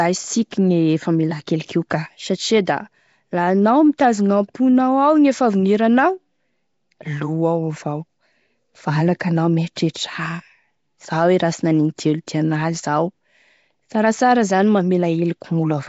Ilaisika gne famelankeloky io ka, satria da la anao mitazogne amponao ao gne fahavignirinao, lo ao avao, valaky anao mieritrritra ha zao e raha rasy nanin'ity olo ty ana zao, sarasara zany mamela heloko gn'olo